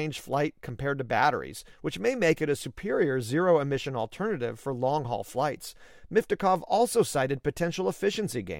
range flight compared to batteries, which may make it a superior zero emission alternative for long haul flights. Miftakhov also cited potential efficiency